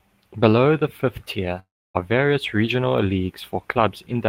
Below the fifth tier, various regional leagues for clubs